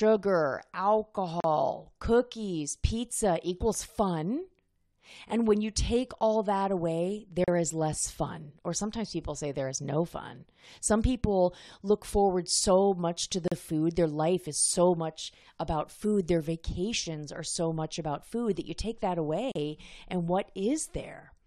sugar, alcohol, cookies, pizza equals fun. And when you take all that away, there is less fun. Or sometimes people say there is no fun. Some people look forward so much to the food. Their life is so much about food. Their vacations are so much about food that you take that away, and what is there?